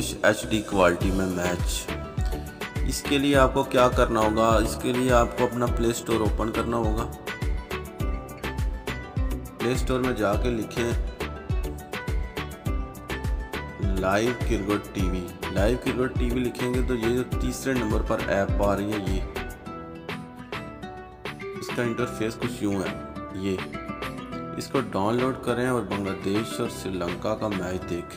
HD quality में match इसके लिए आपको क्या करना होगा इसके लिए आपको अपना प्ले स्टोर ओपन करना होगा प्ले स्टोर में जाके लिखें live cricket TV live cricket TV लिखेंगे तो ये जो तीसरे नंबर पर ऐप आ रही है ये इसका इंटरफेस कुछ यूं है ये इसको डाउनलोड करें और बांग्लादेश और श्रीलंका का मैच